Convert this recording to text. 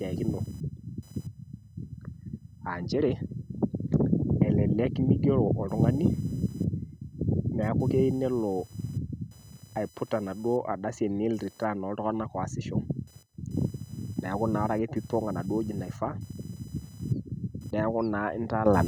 enaishiakino aanchere elelek meigero oltung'ani neaku keyiu nelo aiput enaduo ardasi enil return ooltung'anak oasisho . Neaku naa ore piipong' enaduo wueji naifaa neaku naa intaalana.